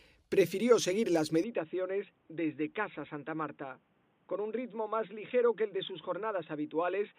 Prefirió seguir las meditaciones desde Casa Santa Marta. Con un ritmo más ligero que el de sus jornadas habituales,